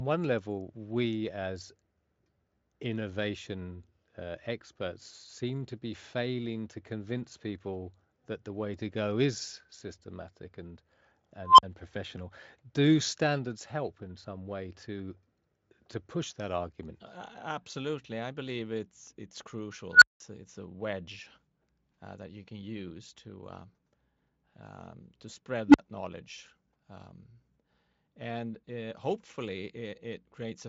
one level, we as innovation uh, experts seem to be failing to convince people that the way to go is systematic and and, and professional. Do standards help in some way to to push that argument? Uh, absolutely, I believe it's it's crucial. It's it's a wedge uh, that you can use to uh, um, to spread that knowledge. Um, and uh, hopefully, it, it, creates a